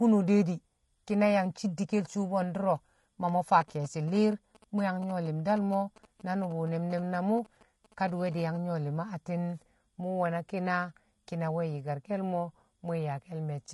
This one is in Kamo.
kono̱ de̱ ki̱na yang shiddi ke̱l sṵṵ bwe̱ndṵ ro̱ ma mṵ faa ke̱e̱shi̱ li̱r mṵ yang nyo̱ li̱mdal mo̱ na nṵbṵ ne̱m- ne̱m na mṵ kadime di̱ yang nyo̱ li̱ma atti̱n mu we̱ na kina, kina we̱ yi̱karke̱l mo̱ mwe̱ ya ake̱l me̱cce̱